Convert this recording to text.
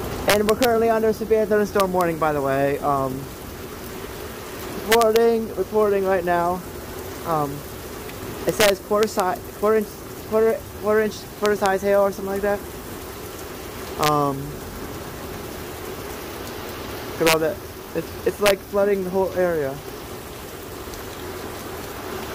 And we're currently under severe thunderstorm warning, by the way. Um, reporting, reporting right now. Um, it says quarter size, quarter inch, quarter, quarter inch, quarter size hail or something like that. Um, all that. It's, it's like flooding the whole area.